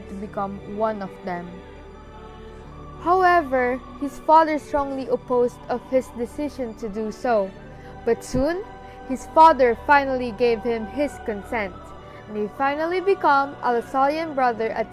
to become one of them. However, his father strongly opposed of his decision to do so, but soon his father finally gave him his consent may finally become a Lasallian brother at